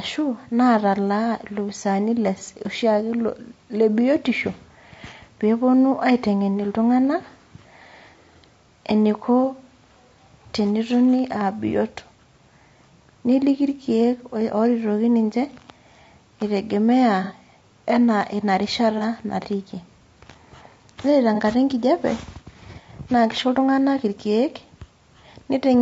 ashu natalaa ilopisaani loshiake lebiotisho, peponu aiteng'en iltung'anak, eniko tenetoni abiot. Neliki irkeek oretoki ninche, itegemea enaa inarishata natiiki. Ore tenkata enkijape, naa kisho iltung'anak irkeek, niteng'en